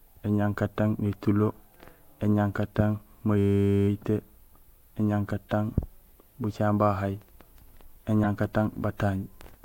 éñankatang nétulo, éñankatang mayitee, éñankatang bacaŋéén bahay, éñankatang batanj,